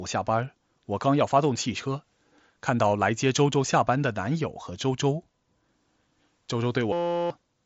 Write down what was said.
午下班，我刚要发动汽车，看到来接周周下班的男友和周周。周周对我：“